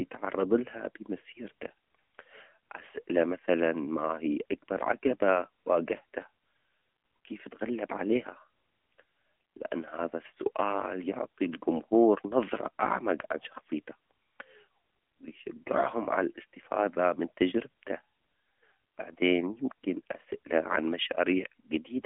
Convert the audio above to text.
تعرض لها بمسيرته، أسئلة مثلاً: ما هي أكبر عجبة واجهتها وكيف تغلب عليها؟ لأن هذا السؤال يعطي الجمهورنظرة أعمج عن شخصيتك ويشجعهم على الاستفادة من تجربته، بعدين يمكن أسأله عن مشاريع جديدة